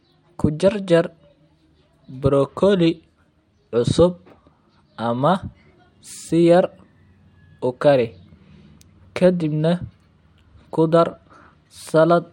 kujarjar brokolli cusub ama siyar ukari, kadib neh kudar salad